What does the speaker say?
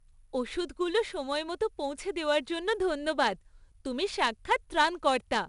ওষুধগুলো সময়মতো পৌঁছে দেওয়ার জন্য ধন্যবাদ। তুমি সাক্ষাৎ ত্রাণকর্তা।